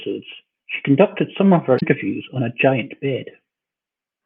she conducted some of her interviews on a giant bed.